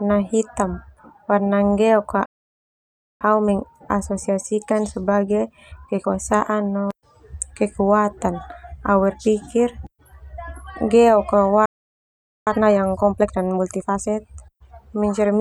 Warna hitam warna nggeok au mengasosiasikan sebagai kekuasaan no kekuatan. Au berpikir nggeok warna yang kompleks dan multifaset, mencerminkan